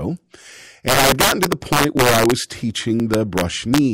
And I had gotten to the point where I was teaching the brush knee